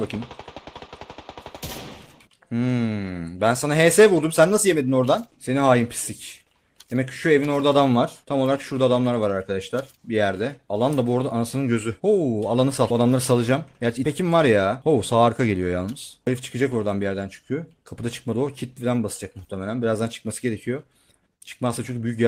bakayım. Hmm. Ben sana HS vurdum. Sen nasıl yemedin oradan? Seni hain pislik. Demek ki şu evin orada adam var. Tam olarak şurada adamlar var arkadaşlar. Bir yerde. Alan da bu arada anasının gözü. Hoo alanı sal. Bu adamları salacağım. Gerçi ipekim var ya. Hoo sağ arka geliyor yalnız. Herif çıkacak oradan bir yerden çıkıyor. Kapıda çıkmadı o. Kit basacak muhtemelen. Birazdan çıkması gerekiyor. Çıkmazsa çünkü büyük